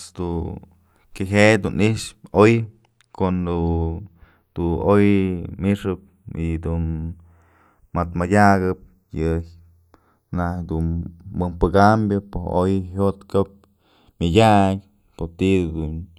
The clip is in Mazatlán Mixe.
du kyëje'e dun i'ixpë oy ko'on du, du oy mixëp yëdun mëtmëdyakëp yë nak dun wënpëkambyë pë oy jyot kop myëdyak pë ti'i dun